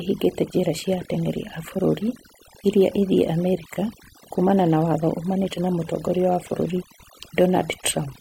nĩhingĩte njĩra cia atengeri a bũrũri irĩa ithiĩ Amerika kumana na watho umanĩte na mũtongoria wa bũrũri Donald Trump